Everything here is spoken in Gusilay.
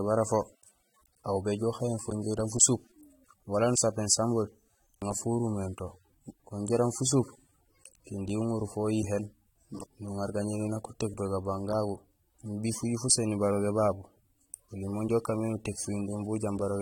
bara fo aw béjoow uhajéén fo jaraam fusup wala nusapéén sambun nuŋa fo uruméén to kun jaraam fusup kindi uŋoru fo uyihéén nuŋar gañéni nak uték do gabang gagu imbi fuju fuséni barogé babu oli mon inja ukaan mé nuték fuyundum.